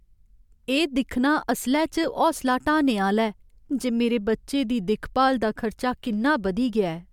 एह् दिक्खना असलै च हौसला ढ्हाने आह्‌ला ऐ जे मेरे बच्चे दी दिक्ख भाल दा खर्चा किन्ना बधी गेआ ऐ।